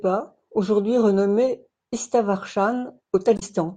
aujourd'hui renommée Istaravshan, au Tadjikistan.